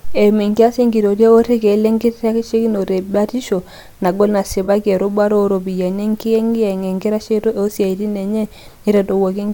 Eimu enkias enkitoria o rekei lenkitashekino e batisho nagol nasipaki erubata o ropiyiani enkiyengiyeng enkitasheito o siatin enye neitadowuoki